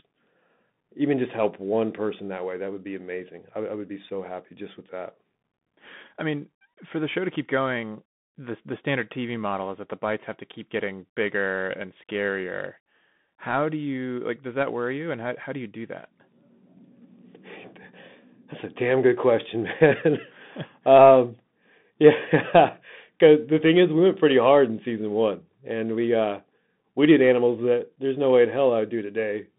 even just help one person that way, that would be amazing. I, I would be so happy just with that. I mean, for the show to keep going, the the standard TV model is that the bites have to keep getting bigger and scarier. How do you like? Does that worry you? And how how do you do that? That's a damn good question, man. um, yeah, because the thing is, we went pretty hard in season one, and we uh, we did animals that there's no way in hell I would do today